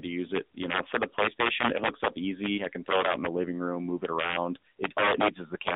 to use it. You know, for the PlayStation, it hooks up easy. I can throw it out in the living room, move it around. It all it needs is the camera.